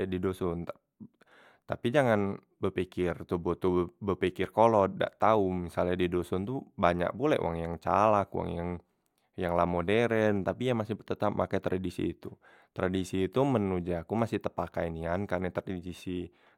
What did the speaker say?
di doson ta tapi jangan bepeker toboh tu be peker kolot dak tau misalnye di doson tu banyak pule wong yang calak, wang yang la moderen tapi ye masih be tetap make tradisi itu, tradisi itu man uji aku masih tepakai nian, karne tradisi-